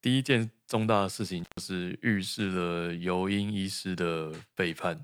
第一件重大的事情是预示了尤因医师的背叛，